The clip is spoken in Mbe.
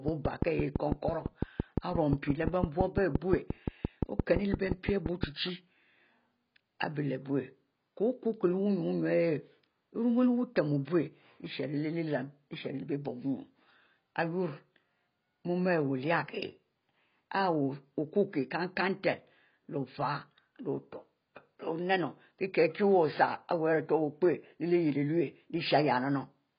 oh bierkie kokrri, ari rumpi leh biebuimbo ari bieleh biu kkwu kiee leh wunu ljieh lhieh, ari rumu leh butem obiu lshiro leh leni lshir leh lehbieu wunu ari wu mu lhieh, wulikieh wuko kie kenn-kenn nten lofieh loute leh-oninu kie-kieh lkieh wu srri iwupieh leh yleh lyuo leh shinnu